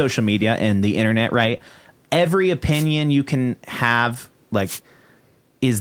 social media and the internet, right? Every opinion you can have like is